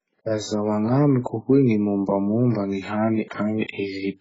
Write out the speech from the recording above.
Lazao agnamiko hoe gny mombamomba gny hany agny Ezipta?